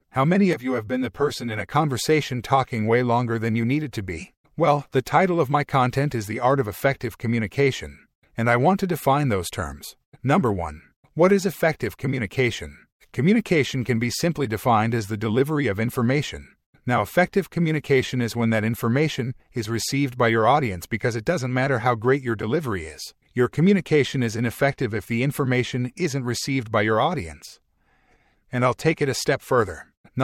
How many of you have been the person in a conversation talking way longer than you needed to be? Well, the title of my content is The Art of Effective Communication, and I want to define those terms. Number one, what is effective communication? Communication can be simply defined as the delivery of information. Now, effective communication is when that information is received by your audience because it doesn't matter how great your delivery is. Your communication is ineffective if the information isn't received by your audience. And I'll take it a step further.